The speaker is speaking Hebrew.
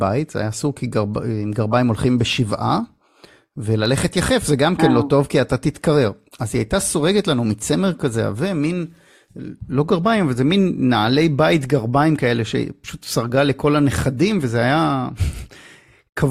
בבית, זה היה אסור כי גרב... עם גרביים הולכים בשבעה, וללכת יחף זה גם כן לא טוב, כי אתה תתקרר. אז היא הייתה סורגת לנו מצמר כזה עבה, מין, לא גרביים, אבל זה מין נעלי בית גרביים כאלה, שפשוט סרגה לכל הנכדים, וזה היה